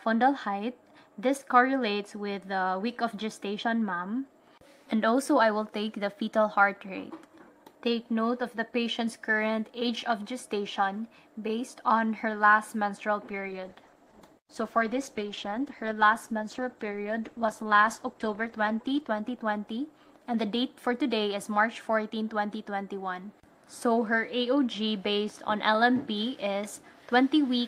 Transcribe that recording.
fundal height. This correlates with the week of gestation, ma'am. And also, I will take the fetal heart rate. Take note of the patient's current age of gestation based on her last menstrual period. So for this patient, her last menstrual period was last October 20, 2020, and the date for today is March 14, 2021. So her AOG based on LMP is 20 weeks